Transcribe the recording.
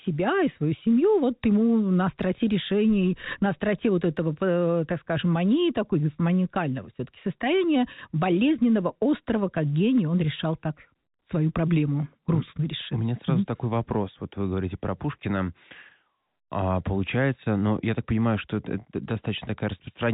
себя, и свою семью. Вот ему на остроте решений, на остроте вот этого, так скажем, мании, такой маникального все-таки состояния, болезненного, острого, как гений лечении он решал так свою проблему, грустно решил. У меня сразу mm-hmm. такой вопрос. Вот вы говорите про Пушкина. А, получается, но ну, я так понимаю, что это достаточно такое